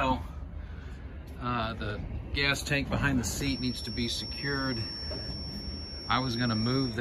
know, uh, the gas tank behind the seat needs to be secured. I was gonna move